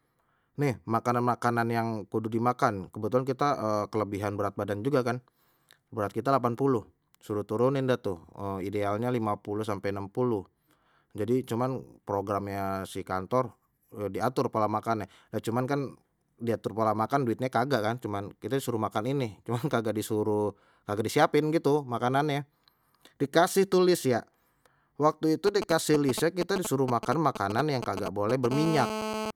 nih makanan-makanan yang kudu dimakan kebetulan kita kelebihan berat badan juga kan berat kita lapan puluh suruh turunin dah tuh idealnya lima puluh sampai nem puluh jadi cuman programnya si kantor diatur pola makannya, lha cuman kan diatur pola makan duitnya kagak kan, cuman kite suruh makan ini ruang kagak disuruh kagak disiapin gitu makanannya dikasih tu list ya waktu itu dikasih listnye kita itu disuruh makan makanan yang kagak boleh berminyak.